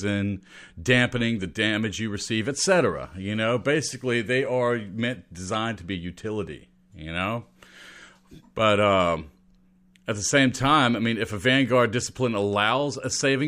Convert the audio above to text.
dampening the damage you receive, etc. You know, basically they are meant designed to be utility. You know, but um, at the same time, I mean, if a Vanguard discipline allows a saving